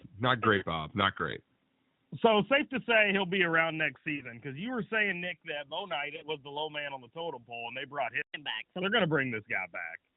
not great Bob, not great. So safe to say he'll be around next season because you were saying Nick that Bo Knight it was the low man on the totem pole and they brought him back, so they're going to bring this guy back.